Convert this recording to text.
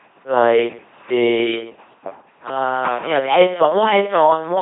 like they uh yeah they hands on more hands on more